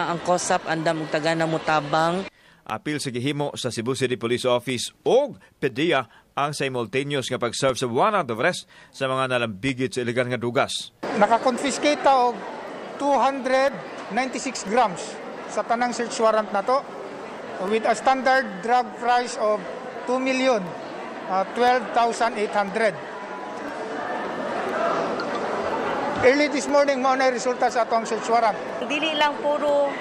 ang kosap, andam og tagana mo tabang. Apil sa gihimo sa Cebu City Police Office og pedia ang simultaneous nga pag-serve sa warrant of arrest sa mga nalambigit sa iligan nga dugas. Naka-confiscate ta og 296 grams sa tanang search warrant na to with a standard drug price of 2 million 12,800. Ah, Early this morning, mao na resulta sa atong search warrant. Dili lang puro